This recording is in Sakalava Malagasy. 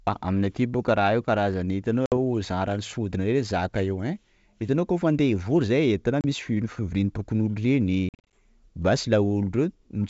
Aminay aty bôka raha io karazany itanao genre ny sodina reny zaka io ein! _x000D_ Itanao kôfa andeha hivory zay? _x000D_ Itanao misy fivoriam-pokonolo reny, basy laolo reo